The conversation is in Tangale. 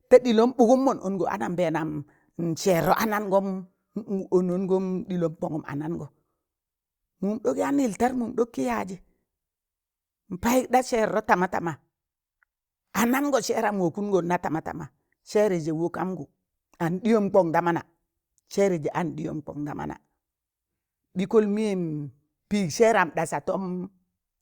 ta ɗịlom bụgụm mọn ọnọ anambẹẹna n sẹẹrọ anangọn n ọnọnọm ɗịlọn kọnụm anan, a mụn ɗọk yaan ịl tag mụm ɗọk kị yaazị n payụk da sẹẹro tamatama anangọ sẹẹram wakụnọ tamatama, sẹẹrị wokunna an ɗịyọn kọn ta mana, sẹẹrị an ɗịyọn kọn ta manọ, ɓịkọị mịyẹm pịịg seeram ɗasa tọm